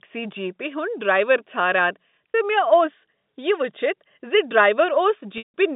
taxi جیپِہ ہند driver ژھاران تہٕ مےٚ اوٚس یِہ ؤچھتھ زِ ڈرایور اوس جیپِہ